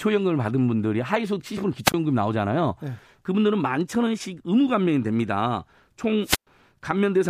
기초연금을 받은 분들이 하위소득 70% 기초연금 나오잖아요. 예. 그분들은 만천 원씩 의무 감면이 됩니다. 총 감면